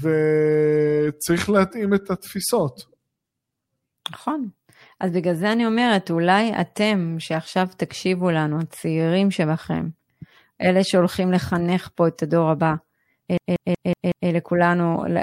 וצריך להתאים את התפיסות. נכון. אז בגלל זה אני אומרת, אולי אתם שעכשיו תקשיבו לנו, הצעירים שבכם, אלה שהולכים לחנך פה את הדור הבא, אה, לכולנו,